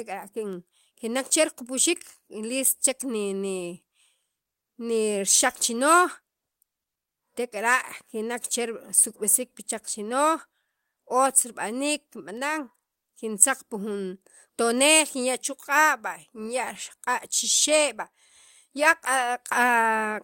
tek'ara' kinek che riqupxiik listchek ni ni nirixaq chinoj tek'ara' kinek che risuk'b'ik xaq chinoj otz rib'anik kinb'an kintzaq pi jun tonel kinya' chu' q'a' kinya' q'a' chixe' b'a ya q'a q'a